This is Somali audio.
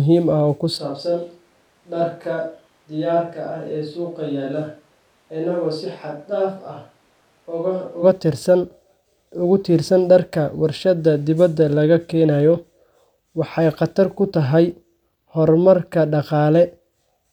muxiim ah oo kusabsan darka diyarka ah ee suqaa yala, amaba si had daf ah ogutirsan darka warsha dibada lagakenayo, waxay qatar kutahay hormarka daqalee